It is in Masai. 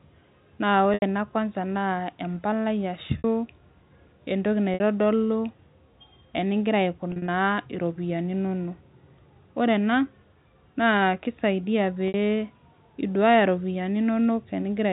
naa ore ena kwanza naa empalai ashu entoki naitodolu enigira aikunaa iropiyiani inonok. ore ena naa kisidai pee iduaya iropiyiani inonok enigira